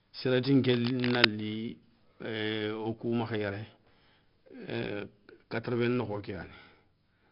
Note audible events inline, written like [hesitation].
séréti nké nali ééé, wokou makha yéré [hesitation] quatre vingt nokho kéyani,